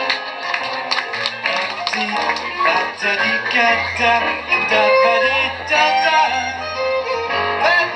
da da.